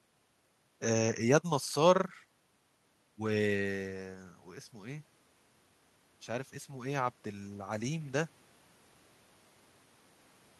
آه، اياد نصار و... آه، واسمه ايه مش عارف اسمه ايه عبد العليم ده